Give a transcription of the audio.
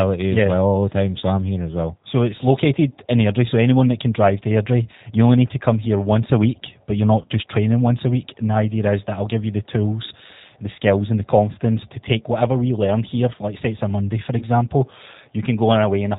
facility as yeah. well all the time so i'm here as well so it's located in airdrie so anyone that can drive to airdrie you only need to come here once a week but you're not just training once a week and the idea is that i'll give you the tools the skills and the confidence to take whatever we learn here like say it's a monday for example you can go on away and